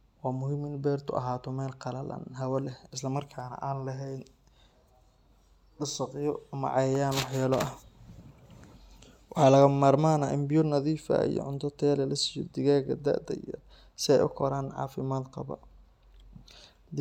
Waa muhiim in beertu ahaato meel qalalan, hawo leh, isla markaana aan lahayn duqsiyo ama cayayaan waxyeelo leh. Waxaa lagama maarmaan ah in biyo nadiif ah iyo cunto tayo leh la siiyo digaagga da’da yar si ay u koraan caafimaad qaba.